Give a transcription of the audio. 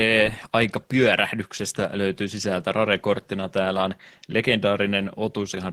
aika pyörähdyksestä löytyy sisältä. rarekorttina? täällä on legendaarinen otus, ihan